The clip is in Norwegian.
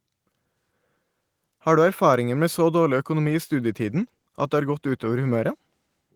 Har du erfaringer med så dårlig økonomi i studietiden at det har gått utover humøret?